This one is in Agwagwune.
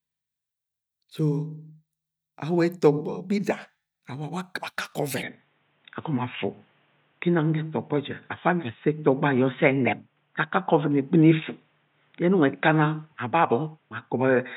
so awa etogbo bida awa-awa akip akake oven agomo afu ginang ga etogbo je afa ana se etogbo ayo se enep akako oven egini efu ye enung ekana ma babo ma agobe